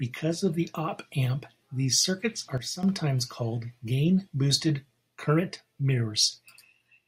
Because of the op amp, these circuits are sometimes called gain-boosted current mirrors.